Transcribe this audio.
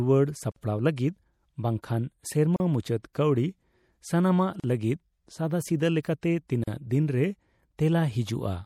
ᱨᱩᱭᱟᱹᱲ ᱥᱟᱯᱲᱟᱣ ᱞᱟᱹᱜᱤᱫ ᱵᱟᱝᱠᱷᱟᱱ ᱥᱮᱨᱢᱟ ᱢᱩᱪᱟᱹᱫ ᱠᱟᱹᱣᱰᱤ ᱥᱟᱱᱟᱢᱟᱜ ᱞᱟᱹᱜᱤᱫ ᱥᱟᱫᱟᱥᱤᱫᱟᱹ ᱞᱮᱠᱟᱛᱮ ᱛᱤᱱᱟᱹᱜᱫᱤᱱ ᱨᱮ ᱛᱮᱞᱟ ᱦᱮᱡᱩᱜᱼᱟ